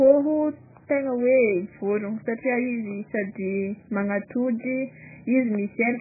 Akoho tegna hoe vorogno satria izy sady magnatody, izy misy elatra